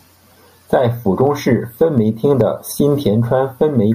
在府中市分梅町的新田川分梅